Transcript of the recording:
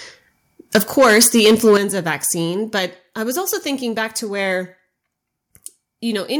of course, the influenza vaccine, but I was also thinking back to where, you know,